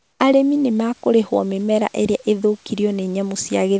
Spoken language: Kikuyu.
Arĩmi nĩ makũrĩhwo mĩmera ĩrĩa ĩthũkirio nĩ nyamũ cia